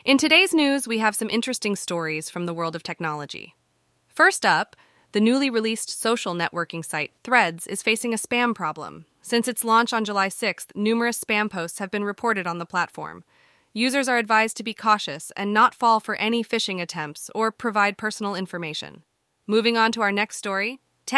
In today's news, we have some interesting stories from the world of technology. First up, the newly released social networking site Threads is facing a spam problem. Since its launch on July 6th, numerous spam posts have been reported on the platform. Users are advised to be cautious and not fall for any phishing attempts or provide personal information. Moving on to our next story, Tech